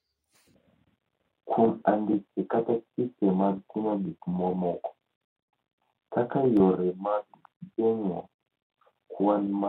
kuom andike kata chike mag timo gik mamoko, kaka yore mag geng’o kwan